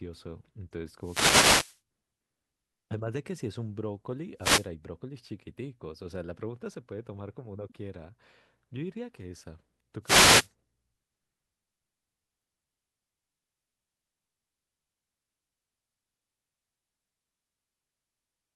delicioso. Entonces como que, además de que si es un brócoli, a ver, hay brócolis chiquiticos, o sea, la pregunta se puede tomar como uno quiera. Yo diría que esa. ¿Tú qué opinas?